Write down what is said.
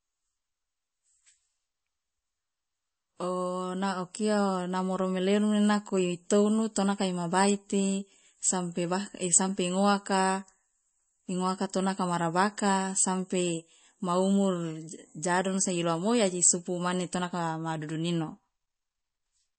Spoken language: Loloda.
okia namoro meleunu nako itounu tonaka ima baiti sampe ingoaka ingoaka tonaka ma rabaka sampe imaumur jaadono so iloa moi aje isupu mane tonoka ma dudunino.